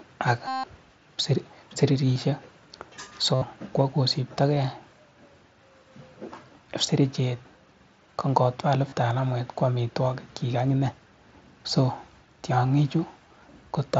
ak kipsiririsiek, so ngo siptokei kipsirchoi konakta kiptalamwet ko amitwokikchi akinee. So tiongichu